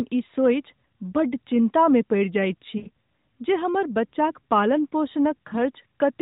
ई सोचि बड्ड चिन्तामे पड़ि जाइत छी जे हमर बच्चाक पालन पोषणक खर्च